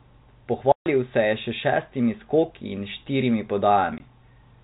Pohvalil se je še s šestimi skoki in štirimi podajami.